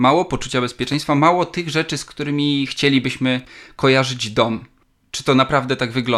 mało poczucia bezpieczeństwa, mało tych rzeczy, z którymi chcielibyśmy kojarzyć dom. Czy to naprawdę tak